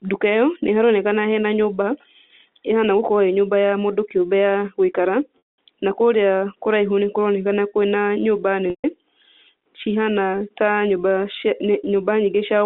nduka ĩyo nĩharonekana hena nyũmba ĩhana gũkorwo ĩ nyũmba ya mũndũ kĩũmbe ya gũikara. Na kũrĩa kũraihu nĩkũronekana kwĩna nyũmba nene cihana ta nyũmba nyingĩ cia